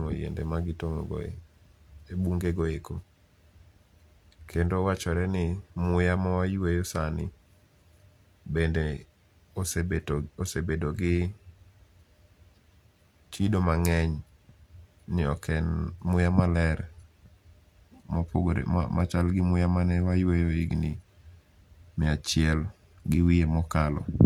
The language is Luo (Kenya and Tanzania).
yiende ma gitong'o e bunge go eko. Kendo wachore ni muya mawayweyo sani bende osebeto osebedo gi chido mang'eny, ni ok en muya maler mopogore machal gi muya mane wayweyo higni mia chiel gi wiye mokalo.